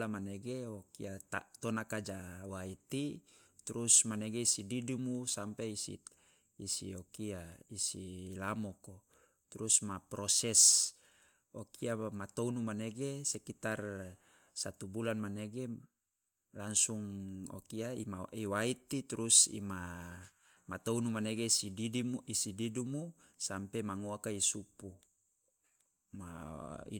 manege o kia ta' tonaka ja waiti, trus manege si didumu sampe i si o kia i si lamoko, trus ma proses o kia wa ma tounu manege sekitar satu bulan manege langsung o kia i waiti, trus i ma tounu manege i si didimu i si didumu sampe ma ngowaka i supu, ma